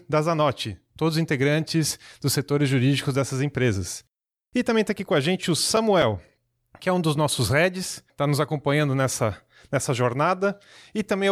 da Zanotti, todos integrantes dos setores jurídicos dessas empresas. E também está aqui com a gente o Samuel, que é um dos nossos heads, está nos acompanhando nessa, nessa jornada e também é